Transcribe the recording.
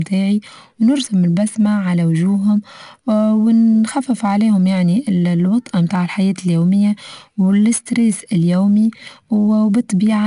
نتاعي ونرسم البسمة على وجوههم ونخفف عليهم يعني الوطأة متاع الحياة اليومية والأستريس اليومي وبالطبيعة